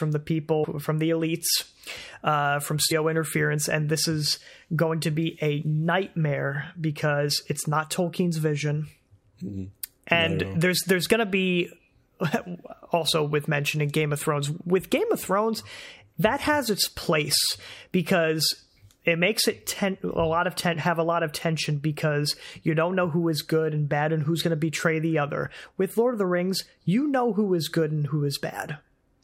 from the people, from the elites, uh, from studio interference, and this is going to be a nightmare because it's not Tolkien's vision. Mm. And there's there's gonna be also with mentioning Game of Thrones. With Game of Thrones, that has its place because it makes it ten a lot of ten have a lot of tension because you don't know who is good and bad and who's going to betray the other. With Lord of the Rings, you know who is good and who is bad.